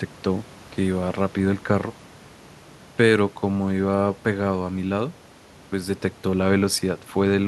detectó que iba rápido el carro, pero como iba pegado a mi lado, pues detectó la velocidad, fue del